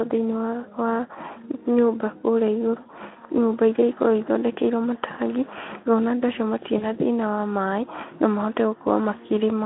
thĩiniĩ wa wa nyumba kũrĩa igũrũ , nyumba iria ikoragwo ithondekeirwo matangi , ngona andũ acio matirĩ na thina wa maaĩ no mahote gũkorwo makĩrĩma.